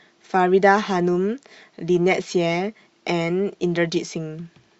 Faridah Hanum Lynnette Seah and Inderjit Singh